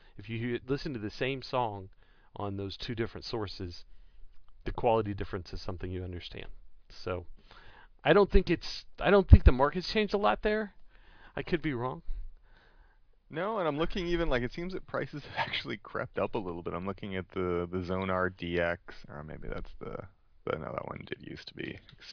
If you listen to the same song on those two different sources, the quality difference is something you understand. So I don't think it's I don't think the market's changed a lot there. I could be wrong. No, and I'm looking even like it seems that prices have actually crept up a little bit. I'm looking at the the Xonar DX, or maybe that's the I know that one did used to be